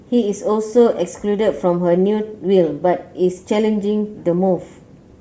he is also excluded from her new will but is challenging the move